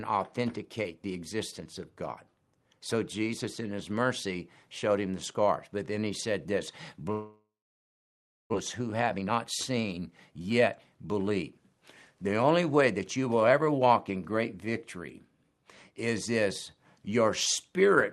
authenticate the existence of God. So Jesus, in his mercy, showed him the scars. But then he said this Blessed who, having not seen, yet believe. The only way that you will ever walk in great victory is this your spirit